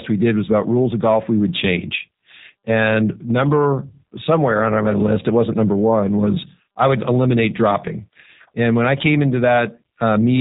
we did was about rules of golf we would change. And number somewhere on my list, it wasn't number one, was I would eliminate dropping. And when I came into that uh,